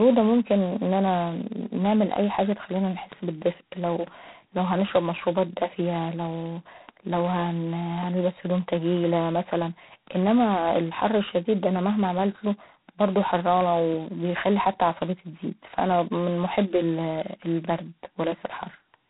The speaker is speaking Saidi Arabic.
انا ممكن ان انا نعمل اي حاجة تخليني نحس بالدفء لو هنشرب مشروبات دافية او نلبس هدوم تقيلة مثلا، انما الحر الشديد دا انا مهما عملتله برضه حرانة وبيخلي عصبيتي تزيد. فانا من محبي البرد وليس الحر.